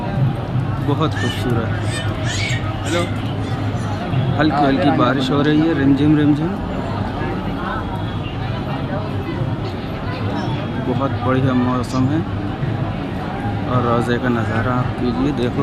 बहुत खूबसूरत हेलो हल्की हल्की बारिश हो रही है रिमझिम रिमझिम बहुत बढ़िया मौसम है और रोज़े का नज़ारा आप कीजिए देखो